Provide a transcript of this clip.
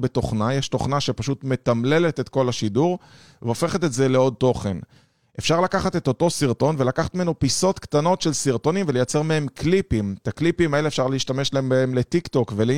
בתוכנה, יש תוכנה שפשוט מתמללת את כל השידור והופכת את זה לעוד תוכן. אפשר לקחת את אותו סרטון ולקחת ממנו פיסות קטנות של סרטונים ולייצר מהם קליפים. את הקליפים האלה אפשר להשתמש להם לטיק טוק